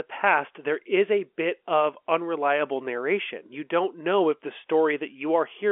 past, there is a bit of unreliable narration. You don't know if the story that you are hearing